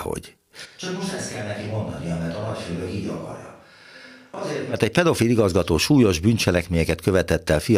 dehogy. Csak most ezt kell neki mondania, mert a nagyfőnök így akarja. Azért, mert egy pedofil igazgató súlyos bűncselekményeket követett el